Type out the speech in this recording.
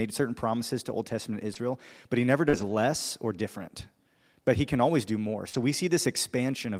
made certain promises to Old Testament Israel, but he never does less or different. But he can always do more. So we see this expansion of